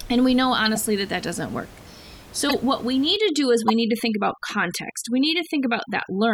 And we know honestly that that doesn't work. So, what we need to do is we need to think about context. We need to think about that learner